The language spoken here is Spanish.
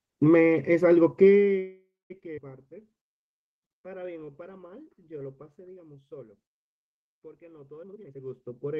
Me, es algo que, que parte, para bien o para mal, yo lo pasé, digamos, solo, porque no todo el mundo tiene ese gusto por